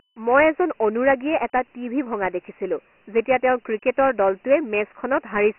মই এজন অনুৰাগীয়ে এটা টিভি ভঙা দেখিছিলো যেতিয়া তেওঁৰ ক্ৰিকেটৰ দলটোৱে মেচখনত হাৰিছিল।